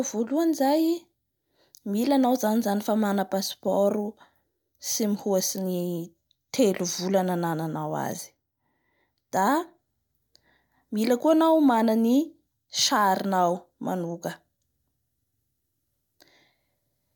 volohany zay mila anao zay zany fa mana passeport tsy mihoatsin'ny telovolanana ny nananao azy da mila koa anao mana ny sarinao manoka,